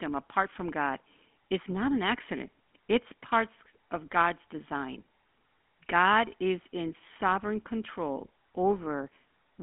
apart from God is not an accident, it's parts of God's design. God is in sovereign control over